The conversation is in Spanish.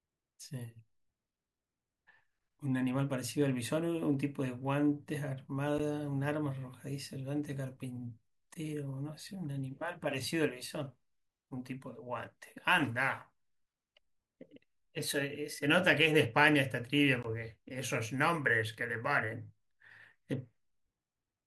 sí. Un animal parecido al bisón, un tipo de guantes armada, un arma arrojadiza, el guante carpintero, no sé, un animal parecido al bisón, un tipo de guante. Anda, eso es- se nota que es de España esta trivia porque esos nombres que le ponen. Eh,